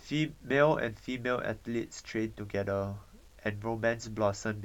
male and female athletes trained together and romance blossomed